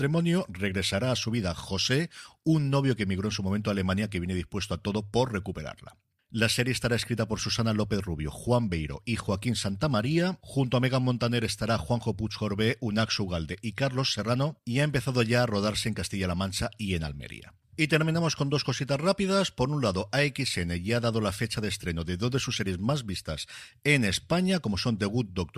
matrimonio, regresará a su vida José, un novio que emigró en su momento a Alemania que viene dispuesto a todo por recuperarla. La serie estará escrita por Susana López Rubio, Juan Beiro y Joaquín Santamaría. Junto a Megan Montaner estará Juanjo jopuch Unax Ugalde y Carlos Serrano y ha empezado ya a rodarse en Castilla-La Mancha y en Almería. Y terminamos con dos cositas rápidas. Por un lado, AXN ya ha dado la fecha de estreno de dos de sus series más vistas en España, como son The Good Doctor